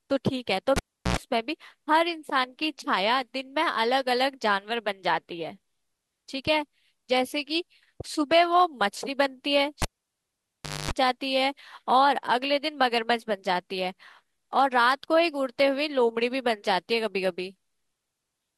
तो ठीक है तो उसमें भी हर इंसान की छाया दिन में अलग अलग जानवर बन जाती है ठीक है जैसे कि सुबह वो मछली बनती है जाती है और अगले दिन मगरमच्छ बन जाती है और रात को एक उड़ते हुए लोमड़ी भी बन जाती है कभी कभी